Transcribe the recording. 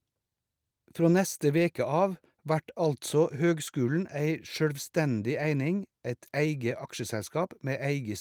Frå neste veke av vert altså høgskulen ei sjølvstendig eining, eit eige aksjeselskap med eige